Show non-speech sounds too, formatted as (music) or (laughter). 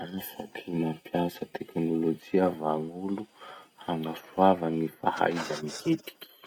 Afaky mampiasa teknolojia va gn'olo hanasoava (noise) gny fahaiza miketriky?